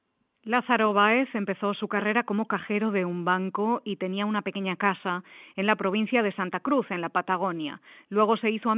Lázaro Báez empezó su carrera como cajero de un banco y tenía una pequeña casa en la provincia de Santa Cruz, en la Patagonia. Luego se hizo